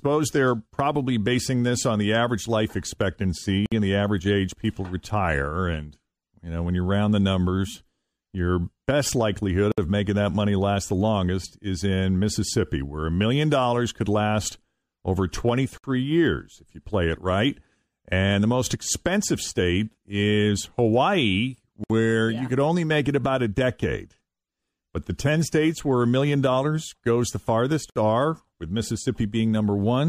suppose they're probably basing this on the average life expectancy and the average age people retire. And, you know, when you round the numbers, your best likelihood of making that money last the longest is in Mississippi, where a million dollars could last over 23 years if you play it right. And the most expensive state is Hawaii, where yeah. you could only make it about a decade. But the 10 states where a million dollars goes the farthest are, with Mississippi being number one,